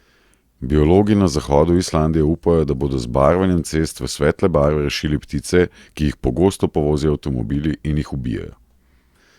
Biologi na zahodu Islandije upajo, da bodo z barvanjem cest v svetle barve rešili ptice, ki jih pogosto povozijo avtomobili in jih ubijejo.